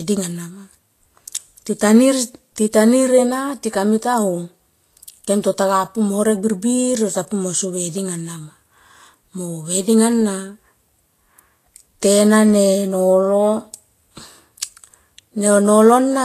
veding ana ma. Tita nir ena ti kami ta ho kem tota ga pu mo horek birbir tota pu mo so veding ana ma mo veding ana tenan ne nolo, nolo na